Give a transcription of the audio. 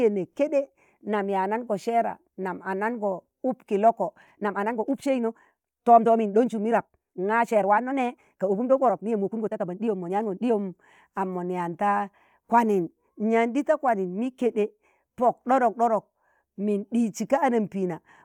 ne keɗe nom yanango sẹera nam anango up ki loko nam anango up saino tom domi nɗoon sum mi rab nga sẹer wạanno ne ka obin ɗok worop miyem wokungo ta kaba ɗiyom mon yaangon ɗiyom nam mon yaan ta kwanin nyan ɗi ta kwanin mi keɗe, pok ɗodok ɗodok min ɗissi ka anambeena